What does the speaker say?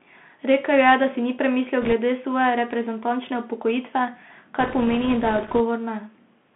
Rekel je, da si ni premislil glede svoje reprezentančne upokojitve, kar pomeni, da je odgovor ne.